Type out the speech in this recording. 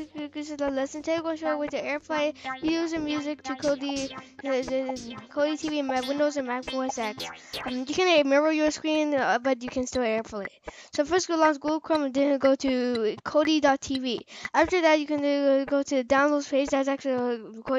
up? This is the lesson today. show with the airplay videos and music to Kodi, uh, Kodi uh, uh, TV and my Windows and Mac OS X. Um, you can mirror your screen, uh, but you can still airplay. So first go launch Google Chrome and then go to Kodi.tv. After that, you can go to the downloads page. That's actually uh, Kodi,